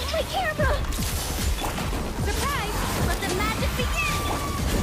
My camera! Surprise! Let the magic begin!